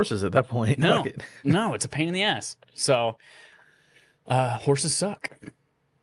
horses at that point. No, it. no, it's a pain in the ass. So, uh, horses suck.